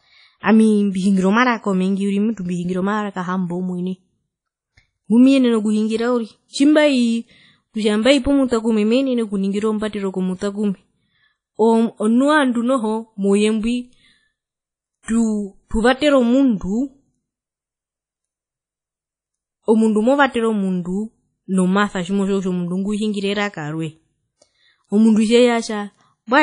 Ami mbihingira omaraka omengi uriri mutu mbihingira omaraka hamboumwe nai ngumbiyenena okuhingira uriri tjimbaii kutja mbai pomutakume menene okuningira ombatero komutakume oo novandu noho mouye mbwi tuvatera omundu omundu movatere omundu nomasa tjimotjiwa kutja omundu ngwi uhingira eraka roye omundu tjeya atja mbwae